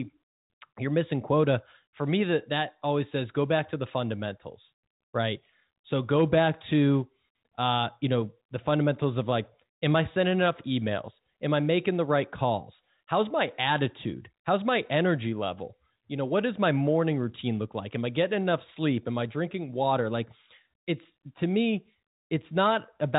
you're missing quota for me that that always says go back to the fundamentals right so go back to uh, you know the fundamentals of like am i sending enough emails am i making the right calls how's my attitude how's my energy level you know what does my morning routine look like am i getting enough sleep am i drinking water like it's to me it's not